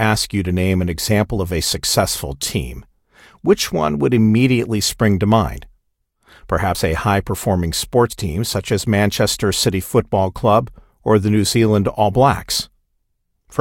ask you to name an example of a successful team, which one would immediately spring to mind? Perhaps a high performing sports team such as Manchester City Football Club or the New Zealand All Blacks. For